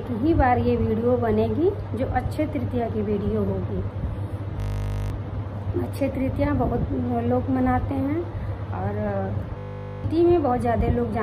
एक ही बार ये वीडियो बनेगी जो अच्छे तृतीया की वीडियो होगी अच्छे तृतीया बहुत लोग मनाते हैं और सिटी में बहुत ज़्यादा लोग